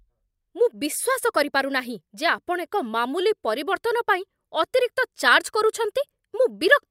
ମୁଁ ବିଶ୍ୱାସ କରିପାରୁ ନାହିଁ ଯେ ଆପଣ ଏକ ମାମୁଲି ପରିବର୍ତ୍ତନ ପାଇଁ ଅତିରିକ୍ତ ଚାର୍ଜ କରୁଛନ୍ତି। ମୁଁ ବିରକ୍ତ।